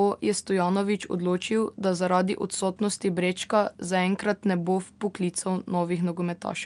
je Stojanović odločil, da zaradi odsotnosti Brečka zaenkrat ne bo vpoklical novih nogometašev.